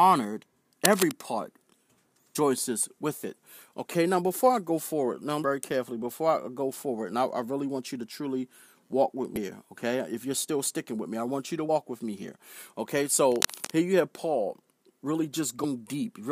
honored, every part rejoices with it. Okay, now before I go forward, now very carefully. Before I go forward, now I really want you to truly walk with me here. Okay, if you're still sticking with me, I want you to walk with me here. Okay, so here you have Paul really just going deep,